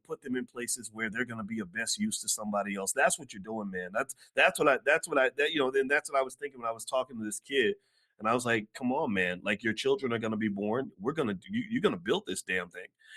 put them in places where they're going to be of best use to somebody else. That's what you're doing, man. That's that's what I that's what I that you know, then that's what I was thinking when I was talking to this kid and I was like, come on, man. Like your children are going to be born. We're going to, you, are going to build this damn thing.